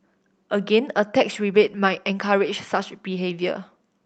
again a tax rebate might encourage such behaviour